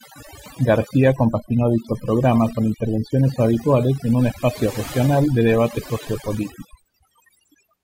García compaginó dicho programa con intervenciones habituales en un espacio regional de debate sociopolítico.